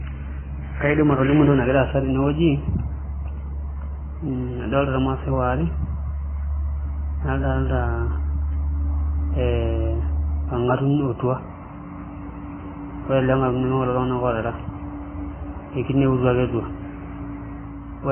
Kiadim atolimu entoki nagira aasa tenewueji adolta irmaasai aare nadolta orng'atuny otua ore ele ng'atuny nemeiltung'anak ootara ekineputua ake etua ore